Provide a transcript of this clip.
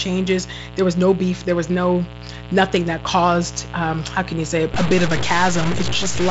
changes. There was no beef, there was no nothing that caused, um, how can you say, a bit of a chasm. It's just